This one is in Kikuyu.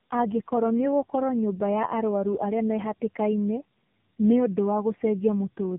"Angĩkorwo nĩ ũgũkorwo nyũmba ya arũaru arĩa mehatĩkainĩ, nĩ ũndũ wa gũcenjia mũtũrĩre.